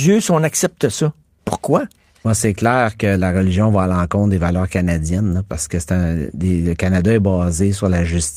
on accepte ça. Pourquoi? Moi, c'est clair que la religion va à l'encontre des valeurs canadiennes, parce que le Canada est basé sur la